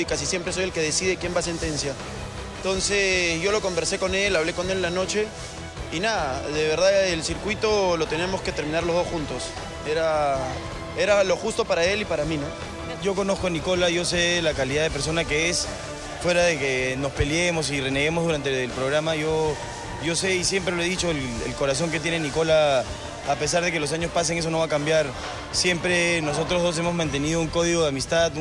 y casi siempre soy el que decide quién va a sentencia. Entonces yo lo conversé con él, hablé con él en la noche y nada, de verdad el circuito lo tenemos que terminar los dos juntos. Era, era lo justo para él y para mí, ¿no? Yo conozco a Nicola, yo sé la calidad de persona que es. Fuera de que nos peleemos y reneguemos durante el programa, yo, yo sé y siempre lo he dicho, el corazón que tiene Nicola a pesar de que los años pasen, eso no va a cambiar. Siempre nosotros dos hemos mantenido un código de amistad,